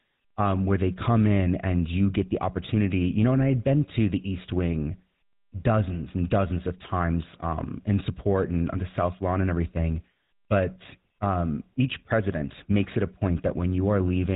um, where they come in and you get the opportunity. You know, and I had been to the East Wing dozens and dozens of times um, in support and on the South Lawn and everything. But um, each president makes it a point that when you are leaving